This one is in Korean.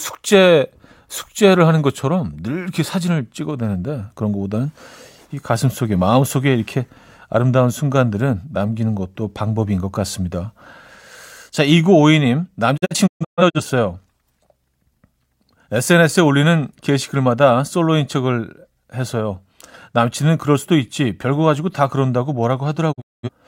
숙제 숙제를 하는 것처럼 늘 이렇게 사진을 찍어대는데 그런 것보다는 이 가슴 속에 마음 속에 이렇게 아름다운 순간들은 남기는 것도 방법인 것 같습니다. 자, 2952님, 남자친구랑 헤어졌어요. SNS에 올리는 게시글마다 솔로인 척을 해서요. 남친은 그럴 수도 있지. 별거 가지고 다 그런다고 뭐라고 하더라고요.